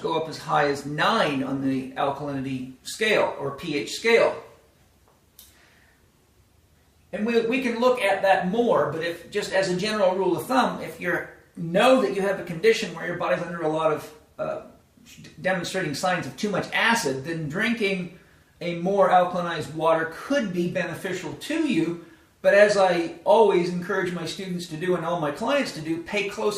go up as high as 9 on the alkalinity scale or pH scale. And we, we can look at that more, but if just as a general rule of thumb, if you know that you have a condition where your body's under a lot of uh, demonstrating signs of too much acid, then drinking a more alkalinized water could be beneficial to you. But as I always encourage my students to do and all my clients to do, pay close